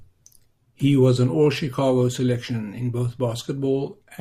He was an All-Chicago selection in both basketball